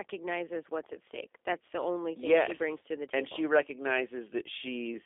recognizes what's at stake. That's the only thing yes, she brings to the table. And she recognizes that she's